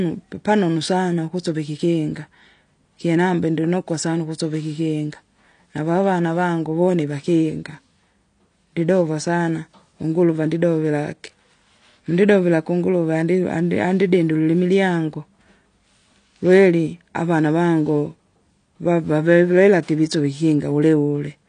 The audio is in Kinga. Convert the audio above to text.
pi- panunu sana ukusova ikikinga, kyinambe ndinokwa sana ukusova ikikinga. Navavana vangu voni vakinga, ndidova sana unguruva ndidoveraki, ndidovera kunguruva andivi- andi- andidi ndulumi lyangu, lweri avana vango, va- vavevelaki visuve ikikinga ulewule.